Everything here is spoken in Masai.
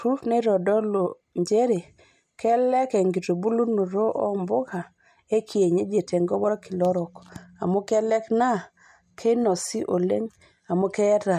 neitodolu njere kelek enkitubulunoto oombuka ekienyeji tenkop olkila orok amu kelek naa keinosi oleng amukeeta